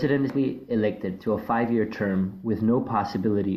is directly elected to a five-year term, with no possibility